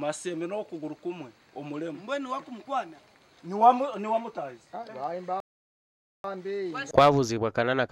masembe no kuguru kumwe umuremo mbone wakumukwana ah, kwavuzibwa kanana